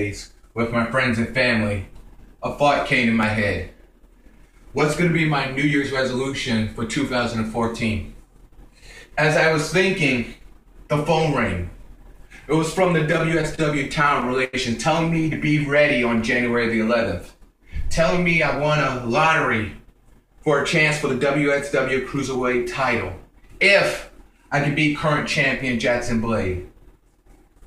with my friends and family, a thought came to my head. What's going to be my New Year's resolution for 2014? As I was thinking, the phone rang. It was from the WXW Town Relation telling me to be ready on January the 11th, telling me I won a lottery for a chance for the WXW Cruiserweight title if I could beat current champion Jaxen Blade